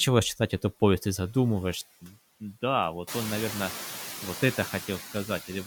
читать эту повесть, ты задумываешься, да, вот он, наверное, вот это хотел сказать, или